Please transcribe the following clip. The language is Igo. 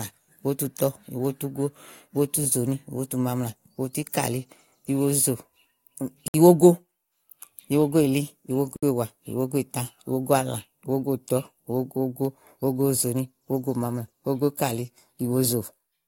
ìwotuùtɔ, ìwotuugo, ìwotuùzòòni, ìwotuùmaamlà, ìwotuúkàli, ìwogo, ìwogoìli, ìwogoìwà, ìwogoìtã, ìwogoàlã, ìwogoùtɔ̀, ìwogougo, ìwogoùzòòni, ìwogoùmaamlà, ìwogoúkàli, ìwozò.